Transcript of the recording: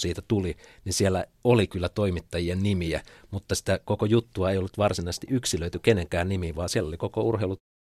siitä tuli, niin siellä oli kyllä toimittajien nimiä, mutta sitä koko juttua ei ollut varsinaisesti yksilöity kenenkään nimi, vaan siellä oli koko urheilutoimitus